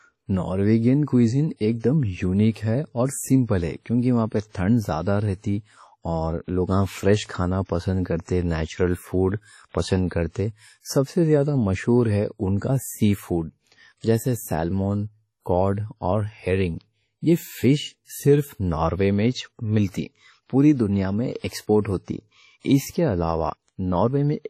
نورویجین کوزین ایکدم یونیک ہے اور سمپل ہے، کیوں کہ وہاں پہ تھنڈ زیادہ رہتی اور لوگاں فریش کھانا پسند کرتے۔ نیچرل فُوڈ پسند کرتے، سب سے زیادہ مشہور ہے ان کا سی فُوڈ۔ جیسے سیلمون، کورڈ اور ہیرنگ، یہ فِش صرف نوروی میں ملتی، پوری دنیا میں ایکسپورٹ ہوتی۔ اس کے علاوہ نوروی میں